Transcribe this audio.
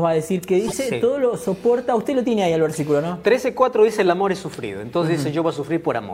va a decir que dice, todo lo soporta, usted lo tiene ahí el versículo, ¿no? 13.4 dice, el amor es sufrido, entonces dice, yo voy a sufrir por amor.